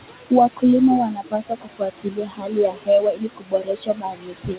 Wakulima wanapaswa kufuatilia hali ya hewa ili kuboresha maamuzi yao.